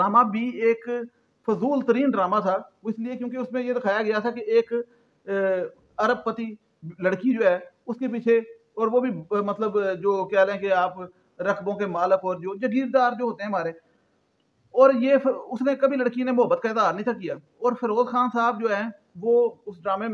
drama भी एक फजूल तरीन ड्रामा था इसलिए क्योंकि उसमें ये दिखाया गया था कि एक अरबपति लड़की जो है उसके पीछे और वो भी मतलब जो कह लें कि आप रकबों के मालक और जो जगीरदार जो होते हैं हमारे और ये उसने कभी लड़की ने मोहब्बत का इजहार नहीं था किया और फिरोज खान साहब जो है वो उस ड्रामे